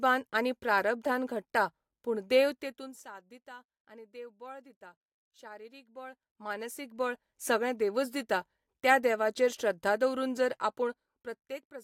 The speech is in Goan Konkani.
आनी प्रारब्धान घडटा पूण देव तेंतून साथ दिता आनी देव बळ दिता शारिरीक बळ मानसीक बळ सगळें देवच दिता त्या देवाचेर श्रध्दा दवरून जर आपूण प्रत्येक